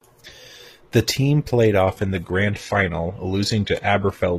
The team played off in the Grand Final, losing to Aberfeldie